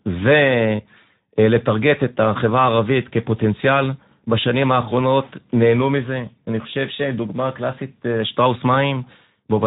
ולטרגט את החברה הערבית כפוטנציאל, בשנים האחרונות נהנו מזה. אני חושב שדוגמה קלאסית, אה, שטראוס מים,